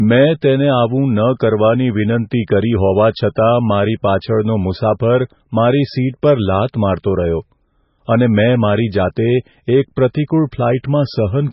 મેં તેને આવું ન કરવાની વિનંતી કરી હોવા છતાં મારી પાછળનો મુસાફર મારી સીટ પર લાત મારતો રહ્યો અને મેં મારી જાતે એક પ્રતિકુળ ફ્લાઈટમાં સહન